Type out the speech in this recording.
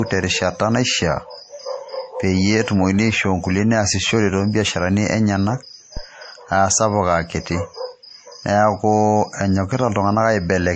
tenkata naishiaa peyie etumokini aishioo nkulie neasishore too biasharani enyenak asapuk akiti . neaku enyokita iltunganak aibelekeny